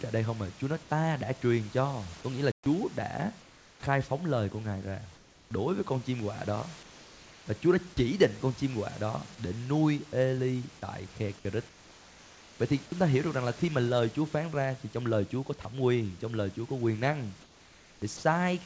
tại đây không mà Chúa nói ta đã truyền cho có nghĩa là Chúa đã khai phóng lời của ngài ra đối với con chim quạ đó và Chúa đã chỉ định con chim quạ đó để nuôi Eli tại khe Kerit Vậy thì chúng ta hiểu được rằng là khi mà lời Chúa phán ra thì trong lời Chúa có thẩm quyền, trong lời Chúa có quyền năng để sai